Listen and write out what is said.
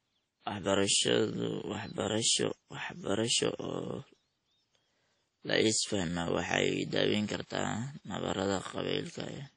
Waxbarasho oo la isfahmaa waxay daweyn kartaa nabarrada qabaa'ilka ee .